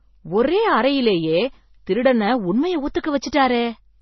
ஒரே அறையிலயே திருடனை உண்மைய ஒத்துக்க வெச்சுட்டாரே.